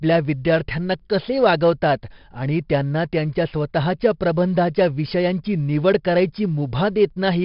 आपल्या विद्यार्थ्यांना कसे वागवतात आणि त्यांना त्यांच्या स्वतःच्या प्रबंधाच्या विषयांची निवड करायची मुभा देत नाहीत